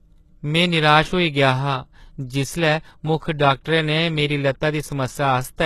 में निराश होई गेआ हा जिसलै मुक्ख डाक्टरै ने मेरी लत्ता दी समस्या आस्तै